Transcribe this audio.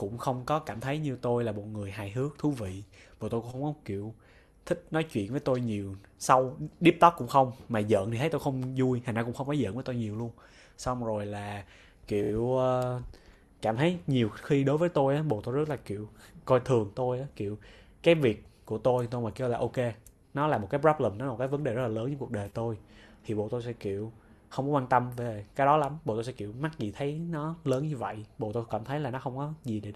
cũng không có cảm thấy như tôi là một người hài hước thú vị bộ tôi cũng không có kiểu thích nói chuyện với tôi nhiều sâu deep talk cũng không mà giận thì thấy tôi không vui thành ra cũng không có giận với tôi nhiều luôn xong rồi là kiểu ờ, cảm thấy nhiều khi đối với tôi á bồ tôi rất là kiểu coi thường tôi á kiểu cái việc của tôi tôi mà kêu là ok nó là một cái problem nó là một cái vấn đề rất là lớn trong cuộc đời tôi thì bộ tôi sẽ kiểu không có quan tâm về cái đó lắm bộ tôi sẽ kiểu mắc gì thấy nó lớn như vậy bộ tôi cảm thấy là nó không có gì để